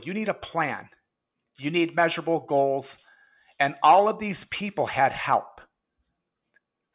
You need a plan. You need measurable goals. And all of these people had help.